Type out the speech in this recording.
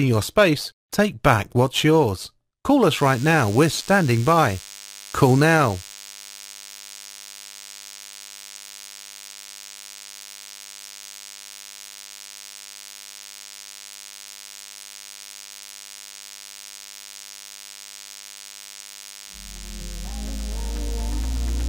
your space, take back what's yours. Call us right now. We're standing by. Call now.